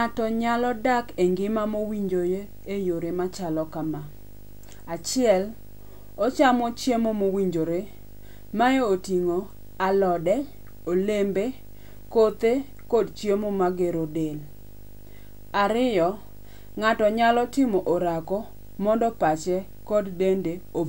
Ng'ato nyalo dak e ngima mowinjore e yore machalo kama. Achiel, ochamo chiemo mowinjore, mae oting'o alode, olembe, kothe kod chiemo magero del. Ariyo, ng'ato nyalo timo orako mondo pache kod dende